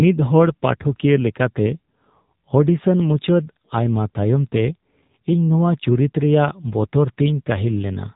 ᱢᱤᱫ ᱦᱚᱲ ᱯᱟᱴᱷᱚᱠᱤᱭᱟᱹ ᱞᱮᱠᱟᱛᱮ, ᱳᱰᱤᱥᱚᱱ ᱢᱩᱪᱟᱹᱫ ᱟᱭᱢᱟ ᱛᱟᱭᱚᱢ ᱛᱮ , ᱤᱧ ᱱᱚᱣᱟ ᱪᱩᱨᱤᱛ ᱨᱮᱭᱟᱜ ᱵᱚᱛᱚᱨ ᱛᱤᱧ ᱠᱟᱹᱦᱤᱞ ᱞᱮᱱᱟ ᱾